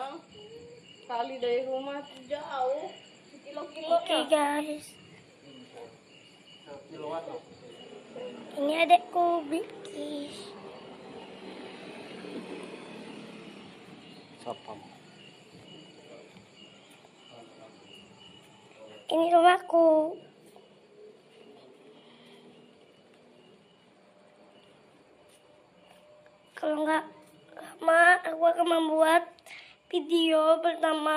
mah kali dari rumah tuh jauh kilo-kilo oke okay, guys ini adekku bikis. satpam ini rumahku kalau nggak lama aku akan membuat video pertama